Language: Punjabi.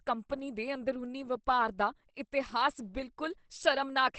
ਕੰਪਨੀ ਦੇ ਅੰਦਰੂਨੀ ਵਪਾਰ ਦਾ ਇਤਿਹਾਸ ਬਿਲਕੁਲ ਸ਼ਰਮਨਾਕ